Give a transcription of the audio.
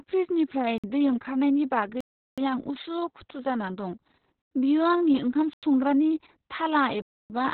फ्रिजनिफ्राय दै ओंखारनायनि बागै आं उसु खुथु जाना दं बेयो आंनि ओंखाम संग्रानि थाला एबा